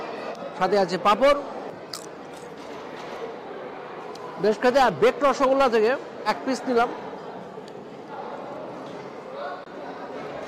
সাথে আছে পাপড় বেশ খাতে আর বেট রসগোল্লা থেকে এক পিস নিলাম